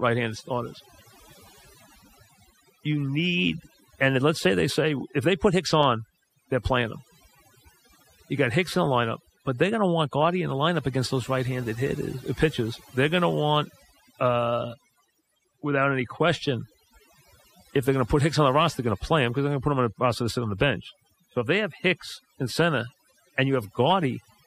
right handed starters. You need and let's say they say if they put Hicks on, they're playing him. You got Hicks in the lineup, but they're going to want Gaudy in the lineup against those right-handed hitters, uh, pitchers. They're going to want, uh, without any question, if they're going to put Hicks on the roster, they're going to play him because they're going to put him on the roster to sit on the bench. So if they have Hicks in center and you have Gaudy,